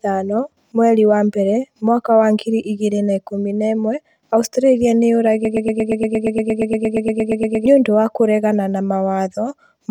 ithano mweri wa mbere mwaka wa ngiri igĩrĩ na ikũmi na ĩmweAustralia nĩ yũragĩte 'nĩ ũndũ wa kũregana mawatho